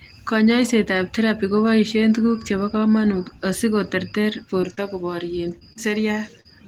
Konyoiset ab therapy koboisien tuguk chebo komanut asikotoret borto koborien seriat